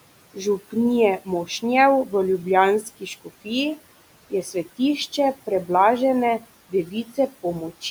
župnije Mošnje v ljubljanski škofiji, je svetišče preblažene Device, Pomoči